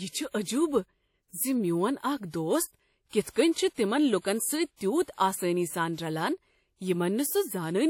چھ عجوبہ ز میون اکھ دوست کتھ کٔنۍ چھ تمن لوکن سۭتۍ تیوٗت آسانی سان رلان یمن نہٕ سہ زانٲنی